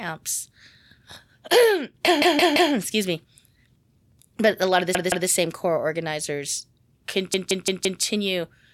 camps. Excuse me. But a lot of the same core organizers continue